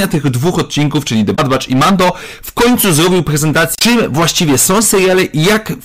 tych dwóch odcinków, czyli The Bad Batch i Mando, w końcu zrobił prezentację czym właściwie są seriale i jak w